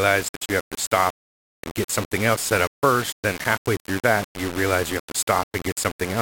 realize that you have to stop and get something else set up first. Then, halfway through that, you realize you have to stop and get something else